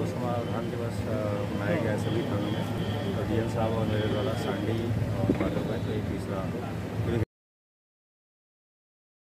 समाधान दिवस मनाया गया सभी थानों में और तो डी साहब और मेरे वाला सांडी और माधव में तो एक तीसरा पूरे